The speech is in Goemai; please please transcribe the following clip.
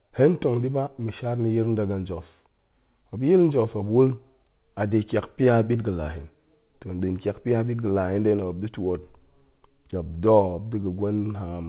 hen tong ɗi ba, ma̱shar na̱ yiil ndagan njos, muop yiil njos muop wul ade ƙiak pia ɓit ga̱la hen, nɗiin ƙiak pia ɓit ga̱ la hen nɗe na̱ o, muop da̱ twoot, muop da̱, muop da̱ ga̱ gwen haam,